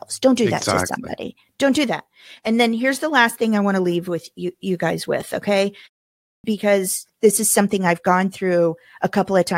Don't do that exactly. to somebody. Don't do that. And then here's the last thing I want to leave with you, you guys with, okay? because this is something I've gone through a couple of